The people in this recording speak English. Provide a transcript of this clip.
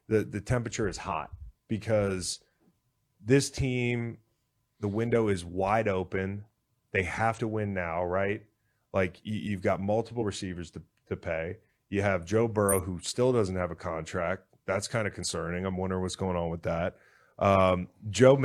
the, the temperature is hot because this team, the window is wide open. They have to win now, right? Like you, have got multiple receivers to, to pay. You have Joe Burrow, who still doesn't have a contract. That's kind of concerning. I'm wondering what's going on with that. Um, Joe